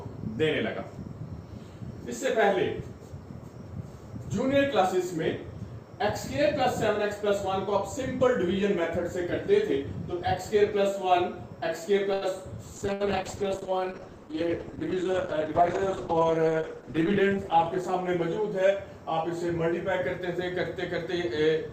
देने लगा इससे पहले जूनियर क्लासेस में x care plus seven x plus one को आप सिंपल डिवीजन मेथड से करते थे तो x care plus one x care plus seven x plus one ये डिविजर डिवाइजर्स uh, और डिविडेंड्स uh, आपके सामने मौजूद है आप इसे मल्टीप्लाई करते थे करते करते ए,